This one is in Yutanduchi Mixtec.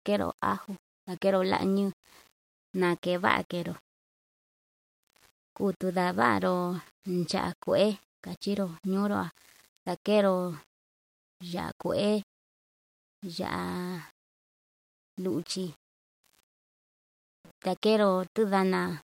lakenro ajo lakero la'a ñun nakeva kenró kutuu ndavaru ya'a kué cachinru ñonrua, ndakenro ya'á kué ya'á luchi ndakenru tuu lana